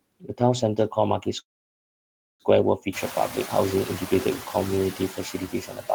a town centre called Market Square will feature public housing integrated with community facilities and a bus interchange